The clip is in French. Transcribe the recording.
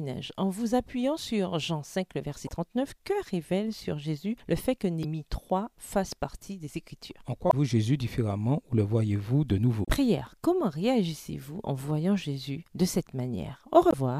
ménage, en vous appuyant sur Jean 5, le verset 39, que révèle sur Jésus le fait que Néhémie 3 fasse partie des Écritures En quoi Jésus différemment ou le voyez-vous de nouveau Prière, comment réagissez-vous en voyant Jésus de cette manière manière. Au revoir.